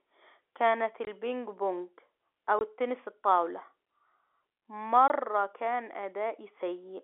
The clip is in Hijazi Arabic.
كانت البنج بونج، أو التنس الطاولة، مرة كان آدائي سيء،